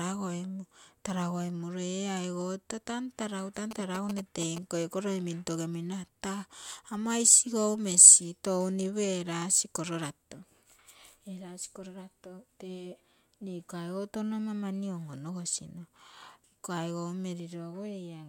taragoimu, tarogoimuro ee aigou, tata tantaragu, tantaragu, mne tei nko eiko. loi mintogemino tata ama isigou mesi, tou nipu erasi koro rato, erasi koro rato mne iko aigou touno ama mani on-onogosino, iko aisou merirogo egu